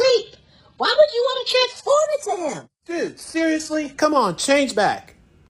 creep. Why would you want to transform into him? Dude, seriously? Come on, change back.